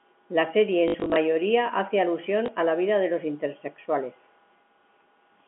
La serie en su mayoría hace alusión a la vida de los intersexuales.